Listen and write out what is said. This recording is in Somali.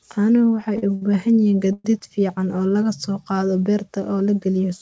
Caanuhu waxay u baahan yihiin gaadiid fiican oo laga soo qaado beerta oo la geeyo